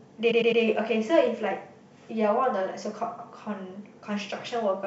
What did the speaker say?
they okay so if like you're one of the like so called con~ construction workers